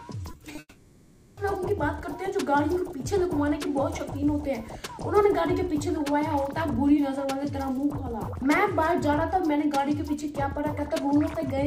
लोगों की बात करते हैं जो गाड़ियों के पीछे लगवाने के बहुत शौकीन होते हैं उन्होंने गाड़ी के पीछे लगवाया होता है बुरी नजर वाले तरह मुंह खोला मैं बाहर जा रहा था मैंने गाड़ी के पीछे क्या पड़ा कहता रूम पे गए